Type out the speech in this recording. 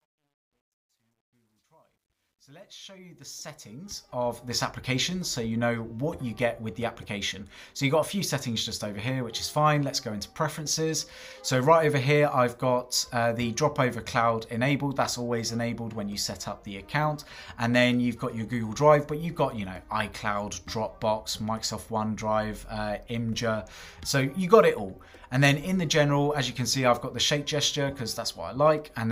copy it to Google Drive. So let's show you the settings of this application so you know what you get with the application. So you've got a few settings just over here, which is fine. Let's go into preferences. So right over here, I've got uh, the over cloud enabled. That's always enabled when you set up the account. And then you've got your Google Drive, but you've got, you know, iCloud, Dropbox, Microsoft OneDrive, uh, Imgur. So you got it all. And then in the general, as you can see, I've got the shake gesture because that's what I like. And